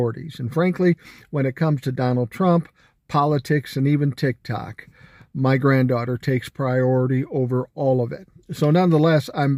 priorities. And frankly, when it comes to Donald Trump, politics, and even TikTok, my granddaughter takes priority over all of it. So, nonetheless, I'm